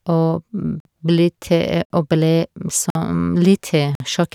og blitt Og ble som litt sjokkert.